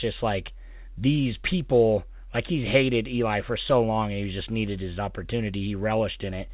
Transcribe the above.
just like these people like he's hated Eli for so long and he just needed his opportunity. He relished in it